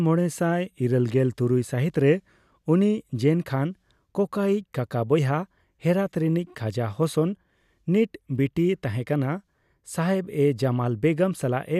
ᱜᱮᱞᱢᱚᱲᱮᱥᱟᱭ ᱤᱨᱟᱹᱞᱜᱮᱞ ᱛᱩᱨᱩᱭ ᱥᱟᱹᱦᱤᱛ ᱨᱮ ᱩᱱᱤ ᱡᱮᱱ ᱠᱷᱟᱱ ᱠᱳᱠᱟ ᱤᱡ ᱠᱟᱠᱟ ᱵᱚᱭᱦᱟ ᱦᱮᱨᱟᱛ ᱨᱤᱱᱤᱡ ᱠᱷᱟᱡᱟ ᱦᱚᱥᱚᱱ ᱱᱤᱴ ᱵᱤᱴᱤᱭ ᱛᱟᱦᱮᱸ ᱠᱟᱱᱟ ᱥᱟᱦᱮᱵᱼᱮᱼᱡᱚᱢᱟᱞ ᱵᱮᱜᱚᱢ ᱥᱟᱞᱟᱜ ᱮ